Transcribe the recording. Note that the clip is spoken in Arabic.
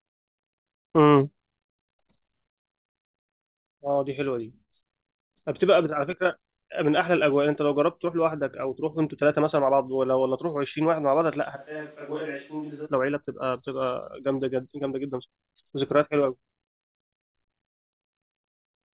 مم. آه، دي حلوه دي بتبقى بت- على فكره من احلى الاجواء انت لو جربت تروح لوحدك او تروح انتوا ثلاثه مثلا مع بعض ولا ولا تروحوا 20 واحد مع بعض لا هتلاقي في اجواء ال 20 دي بالذات لو عيله بتبقى بتبقى جامده جدا جامده جدا ذكريات حلوه قوي